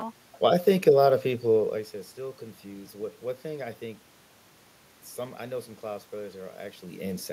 Well, I think a lot of people, like I said, still confused. What what thing I think some I know some cosplayers are actually in